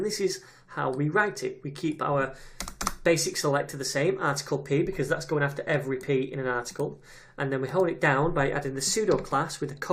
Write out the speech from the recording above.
this is how we write it. We keep our basic selector the same, article P, because that's going after every P in an article, and then we hold it down by adding the pseudo class with a